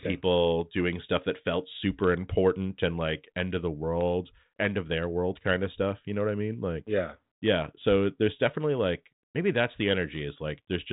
people doing stuff that felt super important and like end of the world, end of their world kind of stuff. You know what I mean? Like yeah, yeah. So there's definitely like maybe that's the energy is like there's